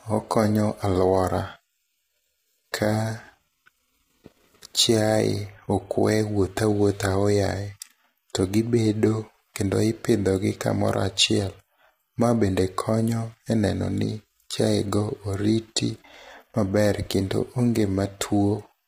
okonyo aluora, ka chiaye okwe wuotha awuotha aoyaye, to gibedo, kendo ipidhogi kamora achiel. Ma bende konyo enenoni chiayego oriti maber, kendo onge matuo.